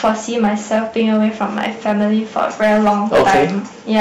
foresee myself think away from my family for a very long time